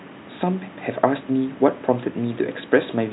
some have asked me what prompted me to express my